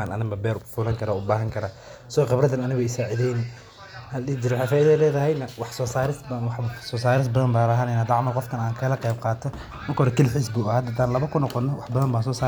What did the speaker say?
marka han kala qebbqato wax badan aya sameyneyna waxaa yele hada kaligisa waye hadow shacabka ayan